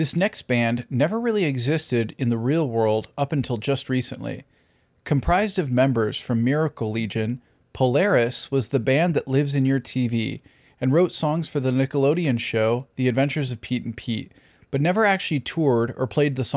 this next band never really existed in the real world up until just recently. Comprised of members from Miracle Legion, Polaris was the band that lives in your TV and wrote songs for the Nickelodeon show The Adventures of Pete and Pete, but never actually toured or played the